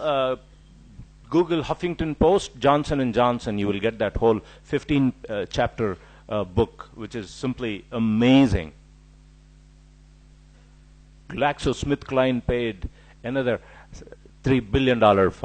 Google Huffington Post Johnson and Johnson you will get that whole fifteen chapter uh, book, which is simply amazing. GlaxoSmithKline paid another $3 billion